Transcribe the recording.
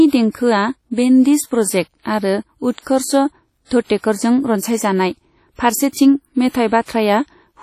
देंखोआ बेनदिस प्रजेक्त आरो उत्कर्ष धोतेकरजों रनसायजानाय, फारसेथिं मेथाइ बाथ्राया